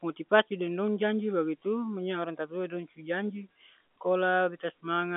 pung motipasi deng dong janji bagitu, munya orang tatua dong su janji, skolah beta smangat,